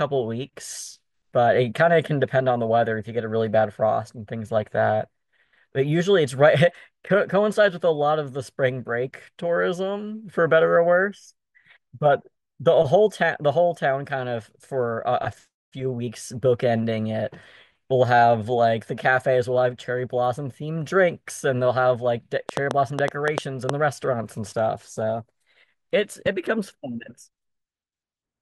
couple weeks, but it kind of can depend on the weather if you get a really bad frost and things like that. But usually it's right, co coincides with a lot of the spring break tourism, for better or worse. But the whole town, the whole town kind of for a, a few weeks bookending it will have like the cafes will have cherry blossom themed drinks and they'll have like de cherry blossom decorations in the restaurants and stuff. So it's, it becomes fun. It's,